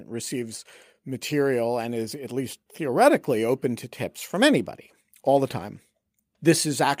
receives material and is at least theoretically open to tips from anybody all the time. This is actually